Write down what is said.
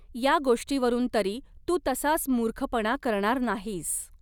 या गोष्टीवरून तरी तू तसाच मूर्खपणा करणार नाहीस.